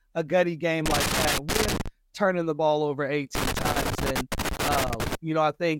a gutty game like that with turning the ball over 18 times, and um, you know I think